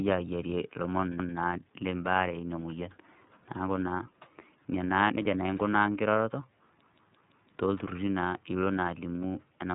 nejia naa aikunaa enkiroroto oo mayian